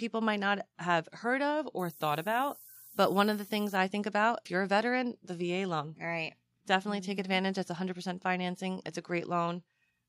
people might not have heard of or thought about, but one of the things I think about, if you're a veteran, the VA loan. All right. Definitely take mm-hmm. advantage. It's 100% financing. It's a great loan.